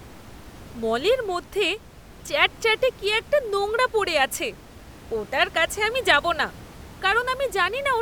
মলের মধ্যে চ্যাটচ্যাটে কী একটা নোংরা পড়ে আছে ওটার কাছে আমি যাব না কারণ আমি জানিনা